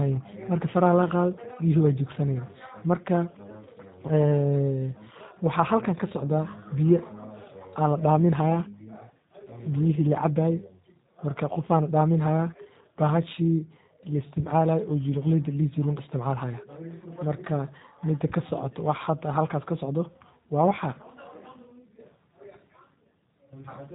waye sida